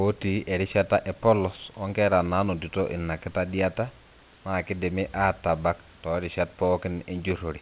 otii erishata epolos onkera nanotito ina kitadiata na kindimi atabaka torishat pooki enjurore.